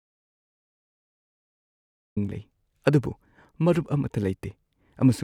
ꯂꯩ ꯑꯗꯨꯕꯨ ꯃꯔꯨꯞ ꯑꯃꯠꯇ ꯂꯩꯇꯦ ꯑꯃꯁꯨꯡ